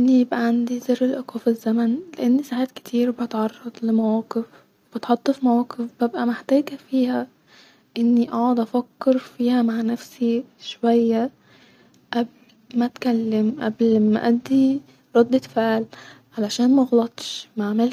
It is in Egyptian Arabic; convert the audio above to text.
يبقي عندي زر ايقاف الزمن-لان ساعات كتير بتعرض لمواقف-وتحط في مواقف ببقي محتاجه فيها اني اقعد افكر فيها مع نفسي-شويه-قبل-مااتكلم قبل ما ادي ردت فعل-عشان مغلطتش معملش